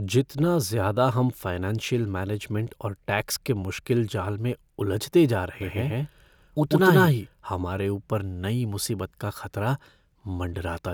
जितना ज़्यादा हम फ़ाइनेंशियल मैनेजमेंट और टैक्स के मुश्किल जाल में उलझते जा रहे हैं, उतना ही हमारे ऊपर नई मुसीबत का खतरा मंडराता